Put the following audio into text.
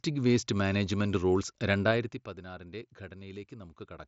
Waste management rules രണ്ടായിരത്തി പതിനാറിൻ്റെ ഘടനയിലേക്ക് നമുക്ക് കടക്കാം.